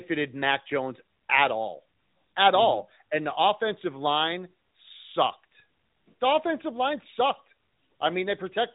Mac Jones at all, at mm. all. And the offensive line sucked. The offensive line sucked. I mean, they protected